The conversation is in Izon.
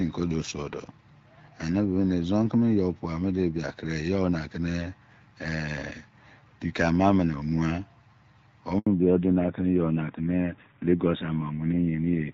osinke duo suo do ani done ezo keme kuro you akene bike ame omughe omene bie yo duo nakene you nake ne lagos amo omu timini